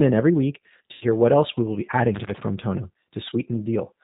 in every week to hear what else we will be adding to the Chrome Tono to sweeten the deal